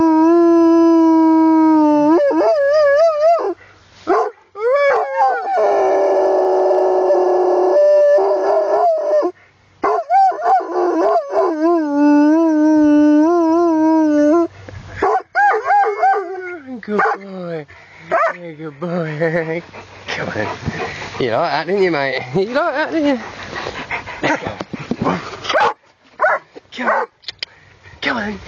good boy. Yeah, good boy. Come on. You like that, didn't you, mate? You like that, didn't you? Let's go. Come on. Come